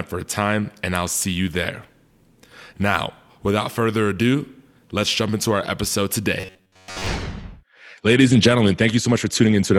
up for a time, and I'll see you there. Now, without further ado, let's jump into our episode today. Ladies and gentlemen, thank you so much for tuning in to